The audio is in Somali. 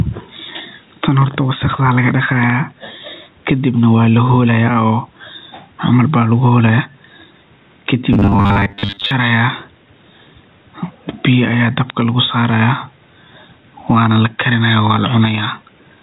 Tan horta wasaqda lagadaqaya kadibna wala holaya melba luguholaya kadibna wala jarjaraya biya aya dabka lugu saaraya wana lakariyana wana la cunaya